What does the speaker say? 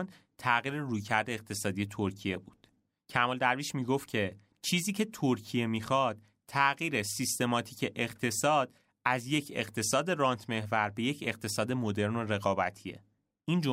تغییر رویکرد اقتصادی ترکیه بود کمال درویش میگفت که چیزی که ترکیه میخواد تغییر سیستماتیک اقتصاد از یک اقتصاد رانت محور به یک اقتصاد مدرن و رقابتیه این